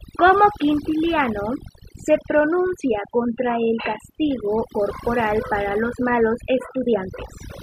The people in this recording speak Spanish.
Como Quintiliano, se pronuncia contra el castigo corporal para los malos estudiantes.